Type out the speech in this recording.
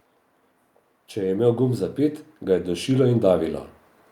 Če je imel gumb zapet, ga je dušilo in davilo.